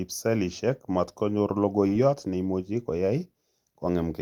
selishek matkonyor logoiyot neimuchi koyai kong'emgei